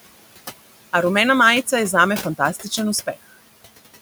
A rumena majica je zame fantastičen uspeh.